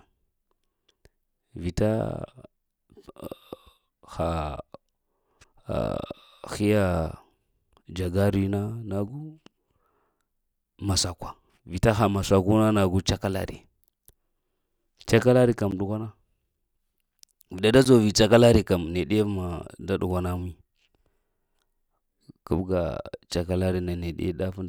Vita ha hiya jagari na nagu masakwa vita ha masaku na nagu cakalari cakalari kəm ɗughwana. Bda jovi cakalari kəm neɗe ma da ɗugwana mi, kəbga cakalari na neɗe ɗafunda